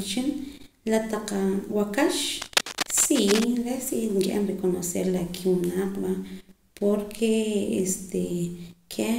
cha wehchin la taq waakax sii reh si nkib'an reconocer la kiwinaaq va porke este keh